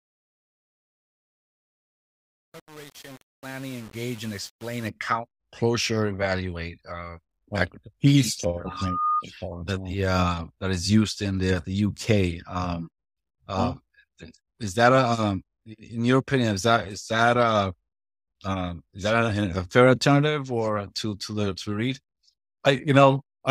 yes. i reading one uh, called the preparation and planning, engage and explain, account, closure, evaluate. Uh, like the PEACE that the uh, that is used in the the UK. Um, oh. uh, is that a um, in your opinion? Is that is that a um, is that a, a, fair alternative or to to the to Reid? I you know